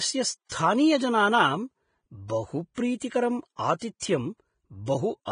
स्थानीयजनानां बहुप्रीतिकरम् आतिथ्यम् बहु